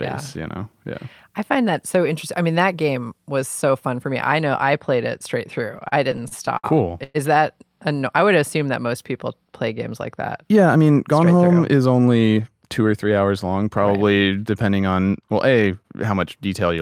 space, yeah. you know? Yeah. I find that so interesting. I mean, that game was so fun for me. I know I played it straight through. I didn't stop. Cool. Is that I would assume that most people play games like that. Yeah, I mean, Gone Home through. is only two or three hours long, probably right. depending on well, a how much detail you're